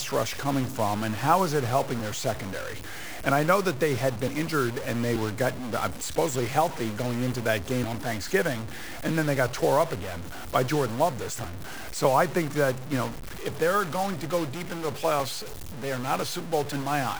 rush coming from and how is it helping their secondary? And I know that they had been injured and they were getting uh, supposedly healthy going into that game on Thanksgiving, and then they got tore up again by Jordan Love this time. So I think that, you know, if they're going to go deep into the playoffs, they are not a Super Bowl team in my